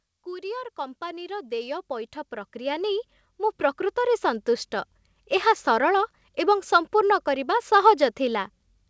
Courier କମ୍ପାନୀର ଦେୟ ପଇଠ ପ୍ରକ୍ରିୟା ନେଇ ମୁଁ ପ୍ରକୃତରେ ସନ୍ତୁଷ୍ଟ। ଏହା ସରଳ ଏବଂ ସମ୍ପୂର୍ଣ୍ଣ କରିବା ସହଜ ଥିଲା।